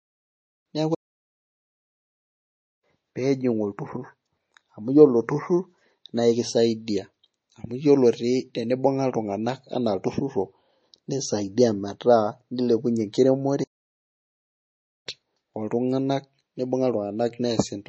pee eijing llturur. amu iyiolo ilo tururur naa ekisaidia. amu iyiolo dii tenimbung'a iltunganak anaa oltururur obo. nisaidia metaa nilepunye enkiremore ooltunganak .nibunga iltunganak nees entoki